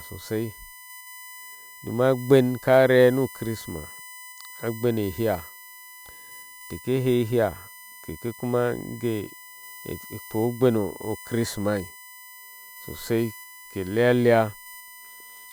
sosai domm agbenl ka re nu u krisma a gben, e heea` keke heei eheea` keke kuma nika kpho ogben or krimai sosai ke lee aleea`